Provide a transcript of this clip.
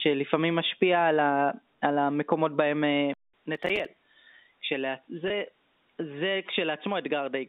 שלפעמים משפיע על, ה, על המקומות בהם אה, נטייל. כשלה, זה, זה כשלעצמו אתגר די